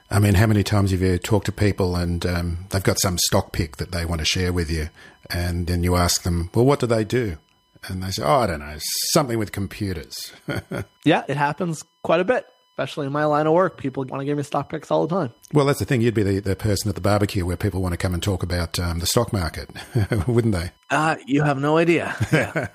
I mean, how many times have you talked to people and um, they've got some stock pick that they want to share with you? And then you ask them, well, what do they do? And they say, oh, I don't know, something with computers. yeah, it happens quite a bit especially in my line of work, people want to give me stock picks all the time. Well, that's the thing. You'd be the, the person at the barbecue where people want to come and talk about um, the stock market, wouldn't they? Uh, you have no idea. Yeah.